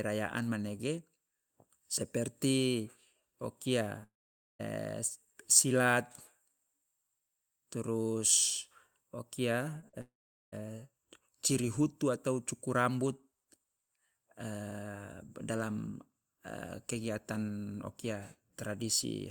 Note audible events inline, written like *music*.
perayaan manege seperti o kia *hesitation* silat, trus o kia *hesitation* ciri hutu atau cukur rambut *hesitation* dalam *hesitation* kegiatan o kia tradisi